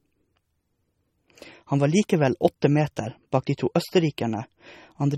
Han var likevel åtte meter bak de to østerrikerne